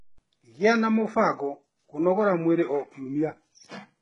Gĩa na mũbango kũnogora mwĩrĩ o kiumia.